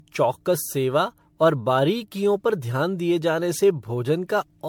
चौकस सेवा और बारीकियों पर ध्यान दिए जाने से भोजन का